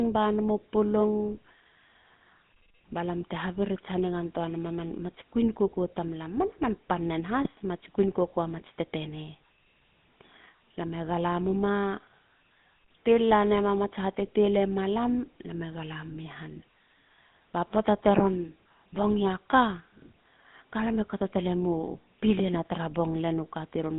banem u pulung ba lam te habirits hanigantoa nema mats kuin koko tamlam. mena man pan nen has. mats kuin koko a mats tetene. lame gala muma. tel la nemuma mats ha te tel lanemuma lam. lam e gala mume han. ba poata teron bong ia ka. galame kato tale moa pilna tara bong len. u kati ron